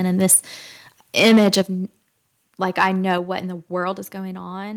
and this image of like I know what in the world is going on,